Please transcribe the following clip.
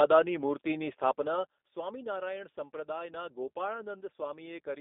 મૂર્તિની સ્થાપના સ્વામિનારાયણ સંપ્રદાયના ગોપાળાનંદ સ્વામીએ કરી